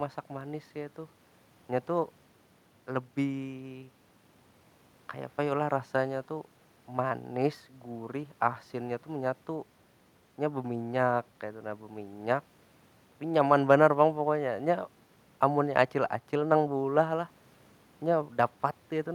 masak manis kaytu. Nya itu, lebih kaya apa yo lah rasanya tu? Manis, gurih, asinnya tu menyatu. Nya beminyak kaytu nah, beminyak. Tapi nyaman banar pang pokonya. Nya amunnya acil- acil nang beulah lah, nya dapat kaytu